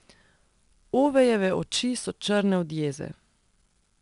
Ovejeve oči so črne od jeze.